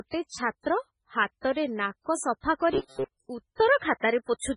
ଗୋଟେ ଛାତ୍ର ହାତରେ ନାକ ସଫା କରିକି ଉତ୍ତର ଖାତାରେ ପୋଛୁଛି